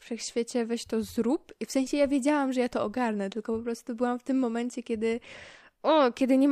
wszechświecie weź to zrób. I w sensie ja wiedziałam, że ja to ogarnę, tylko po prostu byłam w tym momencie, kiedy, o, kiedy nie